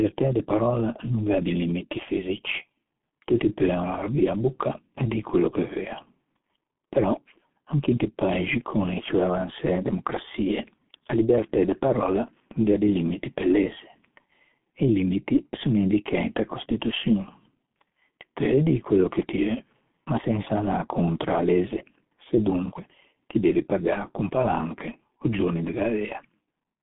libertæ de paròlla a no gh'à di limiti fisici. Tutti peuan arvî a bocca e dî quello che veuan però anche inti paixi con e ciù avansæ democraçie, a libertæ de paròlla a gh'à di limiti pe lezze. I limiti son indicæ inta costituçion. Ti peu dî quello che ti eu ma sensa anâ contra a-a lezze, sedonca di devi pagâ con palanche ò giorni de galea.